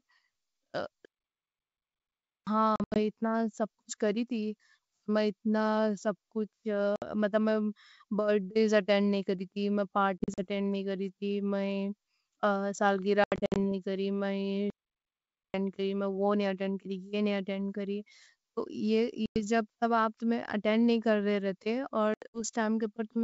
ہاں، میں اتنا سب کچھ کری تھی۔ مطلب، میں برڈیز اٹینڈ نئیں کری تھی، میں پارٹیز اٹینڈ نئیں کری تھی، میں سالگرہ اٹینڈ نئیں کری تھی۔ میں اٹینڈ کری، میں وہاں نئیں اٹینڈ کری، یہاں نئیں اٹینڈ کری۔ میں اتنا نئیں اٹینڈ کری یہ۔ نئیں اٹینڈ کری تو جب تک تمہیں اٹینڈ نئیں کر رہے تھے اور اس ٹائم پہ تمہیں